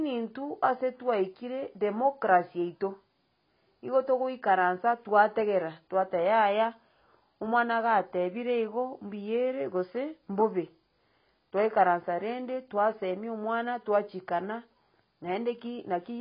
intwe, ase twaikire democracy yaito igo togoikaransa twategerera twateba yaya omwana gatebire igo mbuyere gose bombe, twaikaransa rende twasemia omwana twachikana naende ki naki